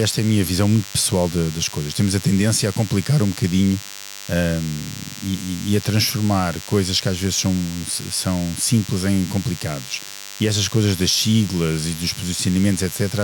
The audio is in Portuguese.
esta é a minha visão muito pessoal de, das coisas, temos a tendência a complicar um bocadinho um, e, e, a transformar coisas que às vezes são, são simples em complicados. E essas coisas das siglas e dos posicionamentos, etc.,